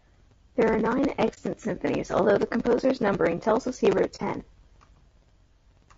There are nine extant symphonies, although the composer's numbering tells us he wrote ten.